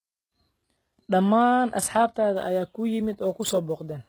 Dhammaan asxaabtaada ayaa kuu yimid oo ku soo booqdeen.